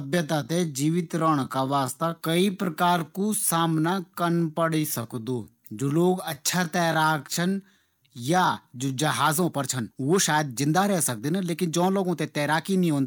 सभ्यता थें जीवित रण का वास्ता कई प्रकार की समस्याओं कू सामना करना पड़ सकदु। जु लोग अच्छा तैराक छन या जहाजों पर छन ऊ शायद जिन्दा रै सकदिन। लेकिन ज्यू लोगों थें तैराकी नी